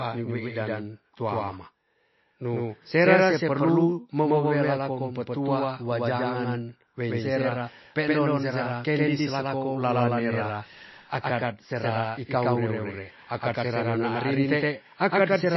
a ni weidan tuama nu sera se perlu mo wewela kom petua wajangan wein sera pendon sera kendis lako ulala nera akat sera ika wure ure akat sera nena rinte akat